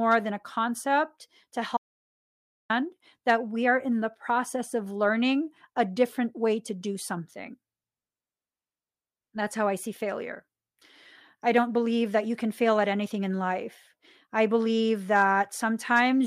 more than a concept to help understand that we are in the process of learning a different way to do something. That's how I see failure. I don't believe that you can fail at anything in life. I believe that sometimes